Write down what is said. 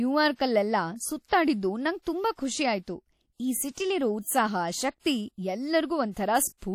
ನ್ಯೂಯಾರ್ಕಲ್ಲೆಲ್ಲ ಸುತ್ತಾಡಿದ್ದು ನಂಗ್ ತುಂಬಾ ಖುಷಿ ಆಯ್ತು. ಈ ಸಿಟಿಲಿರೋ ಉತ್ಸಾಹ, ಶಕ್ತಿ ಎಲ್ಲರ್ಗೂ ಒಂಥರ ಸ್ಫೂರ್ತಿ